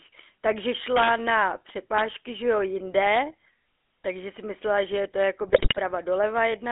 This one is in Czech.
Takže šla na přepážky, že jo, jinde, takže si myslela, že je to jakoby zprava doleva jedna